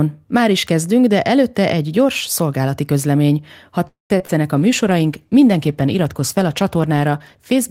Már is kezdünk, de előtte egy gyors szolgálati közlemény. Ha tetszenek a műsoraink, mindenképpen iratkozz fel a csatornára Facebookon,